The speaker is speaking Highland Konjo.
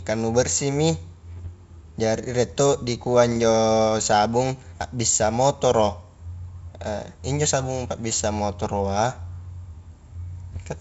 kah nu bersihmi, jari rie to dikua injo sabung a bissa motoro, injo sabung pa bissa motoroa,,